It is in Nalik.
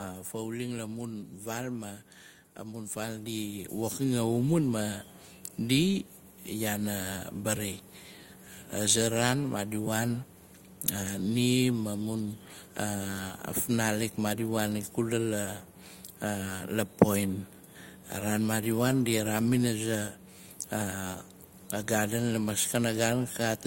fauling la mun vaal, ma amun vaal di woxin a umun, ma di yaan a bari. Aza raan maadi waan, ni ma mun fnalik. Madi waan ikula la- la poin. A raan maadi waan, di raamin a- aza gaden. Lamaskana gaden, ka gat